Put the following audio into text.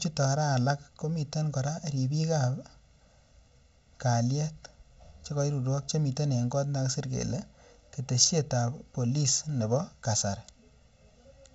bichuton koraa alak komiten kora ribikab kalyet chekoirurukok chemiten en kot nekakisir kele keteshetab Police nebo kasari.